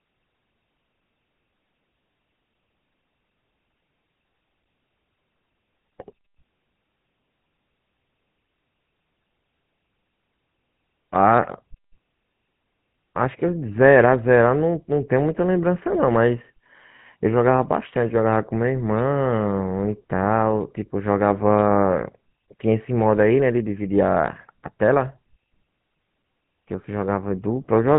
Ah, acho que eu zerar, zerar, não, não tenho muita lembrança, não, mas eu jogava bastante, jogava com meu irmão e tal. Tipo, eu jogava. Tinha esse modo aí, né, de dividir a, a tela, que você jogava em dupla. Eu